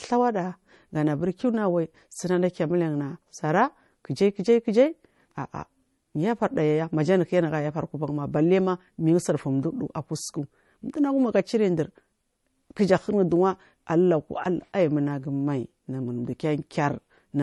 thawada gana buri kiuna wai sunana kiya muliyan nara kijal kijal ah ah yafarda yaya nagu ayafarin ma balima mingu sunfumdu udu aku sukura mdunagum kuja huru duwa alulauku aiyi munagu mai namur mdu kinkir